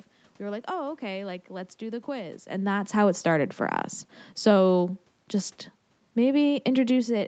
we were like, "Oh, okay, like let's do the quiz." And that's how it started for us. So just maybe introduce it